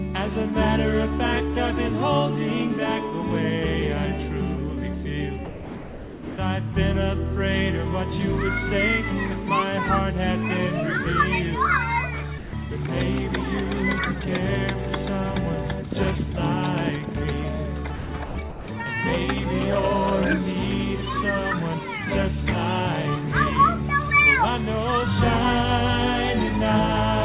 As a matter of fact, I've been holding back the way I truly feel. I've been afraid of what you would say if my